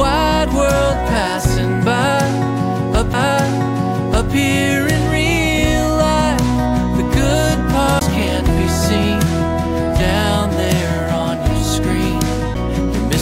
wide world